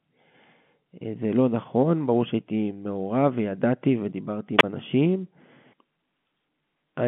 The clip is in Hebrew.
אה, זה לא נכון, ברור שהייתי מעורב וידעתי ודיברתי עם אנשים.